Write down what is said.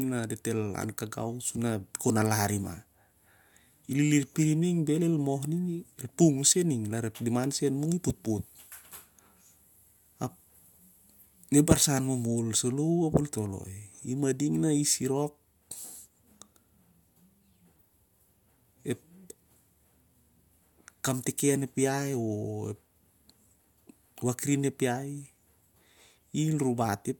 ria diat el alari ap na el lilir pirim ning el pung sel ning larep liman soi an mung ipo'tpo't ap ne ep barsan momol saloh u ap ol toloi a e mading na i sirok ep kapteken ep iai or wakring emp iai i el rubati, ap